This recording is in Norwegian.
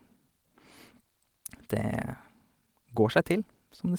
Det går seg til, som de